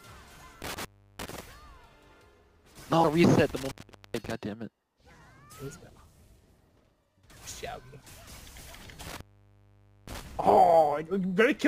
No, gotta reset god damn it. Oh, we? Oh, very kill